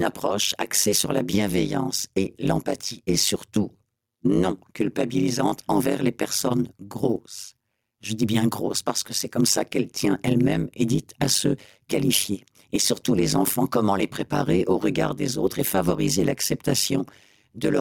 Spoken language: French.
approche axée sur la bienveillance et l'empathie, et surtout non culpabilisante envers les personnes grosses. Je dis bien grosses parce que c'est comme ça qu'elle tient elle-même, Edith, à ce qualifiés. Et surtout les enfants, comment les préparer au regard des autres et favoriser l'acceptation de